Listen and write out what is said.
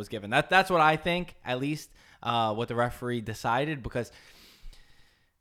was given. That that's what I think, at least uh, what the referee decided because